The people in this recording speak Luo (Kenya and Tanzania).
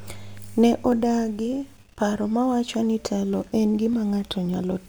Ne odagi paro ma wacho ni telo en gima ng�ato nyalo